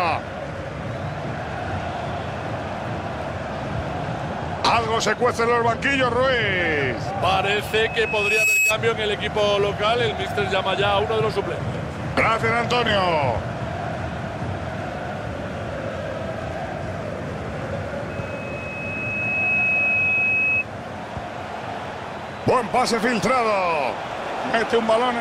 Algo se en los banquillos, Ruiz. Parece que podría haber cambio en el equipo local. El Mister llama ya a uno de los suplentes. Gracias, Antonio. Buen pase filtrado. Mete un balón